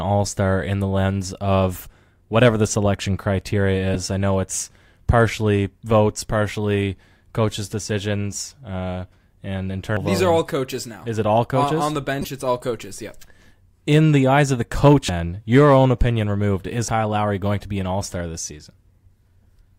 all star in the lens of whatever the selection criteria is? I know it's partially votes, partially coaches' decisions, uh, and internal votes. These are all coaches now. Is it all coaches? on the bench, it's all coaches, yep. In the eyes of the coaches, Ben, your own opinion removed, is Kyle Lowry going to be an all star this season?